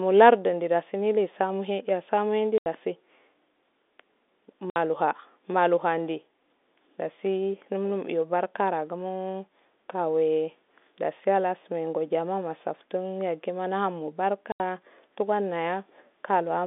lardu eh dasu milu isamohey esamohey ndasi maluha maluha inde dasi umllu uyo barka ragumoow kawey dasi umllu iyo barka ragumoow kawey dasi halagu wengo jama'a mesaftun vegguma mahamo barkh tubanyya kaluwa